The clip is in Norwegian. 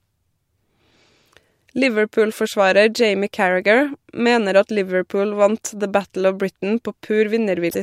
Liverpool-forsvarer Jamie Carragher mener at Liverpool vant «The Battle of Britain» på pur vinnervilje